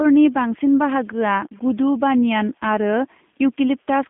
बांसिन बाहागोआ गुदु बानियान आरो इउकेलिप्टास